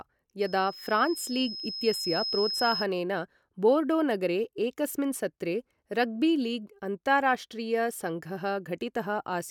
यदा France league इत्यस्य प्रोत्साहनेन बोर्डो नगरे एकस्मिन् सत्रे रग्बी लीग् अन्ताराष्ट्रिय सङ्घः घटितः आसीत्।